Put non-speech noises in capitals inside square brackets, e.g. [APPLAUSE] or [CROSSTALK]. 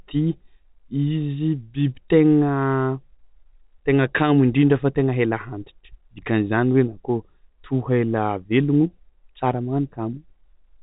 izy biby tegna [HESITATION] kamo indrindra fa tegna haila hantitry dikan'izany hoe anao koa tiho haila velognoo tsara magnano kamo.